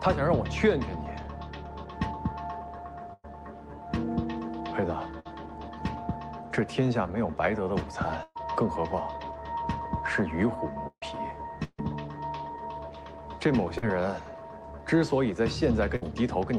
她想让我劝劝你。黑子，这天下没有白得的午餐，更何况。是与虎谋皮。这某些人，之所以在现在跟你低头、跟